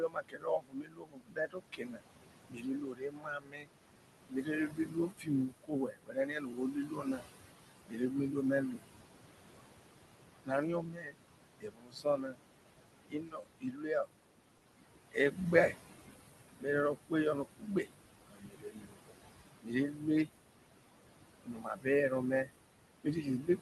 omake rọ ovo me lu okpede ke na me re lue nọ ore mu ame mere lu iruo fio uwo kọ owe we re rie nọ owho lu ye iruo na mere mu iruo me lu hu avie ome evau ozo na eno iruo egbe nọ me ro egbe eyọnọ kugbe oyi me re lu mere lue yo oma be were ome me te je rue ko owhe